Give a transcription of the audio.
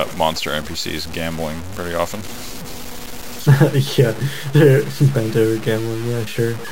monster NPCs gambling pretty often. yeah, they're bent over gambling. Yeah, sure.